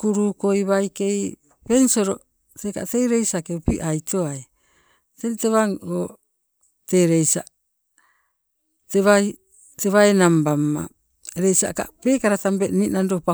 sukulukoi waikei pensolo teka tei leisake upiai towai teng tewango tee leisa tewa enang bamma leisa aka pekala tambeng nii nando